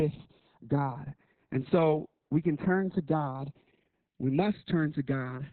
with God. And so we can turn to God, we must turn to God,